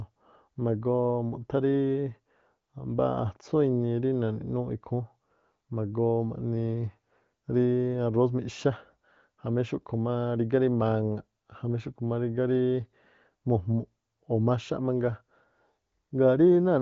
ma̱goo mu̱thá rí mbá atsú inii rí naꞌninúúꞌ ikhúún. Ma̱goo ma̱ꞌni rí arós miꞌxá jamí xúꞌkhu̱ má rígá ri maŋa̱ꞌ jamí xúꞌkhu̱ má rígá mu̱jmu̱ꞌ o maxaꞌ mangaa. Ngaa̱ rí náa̱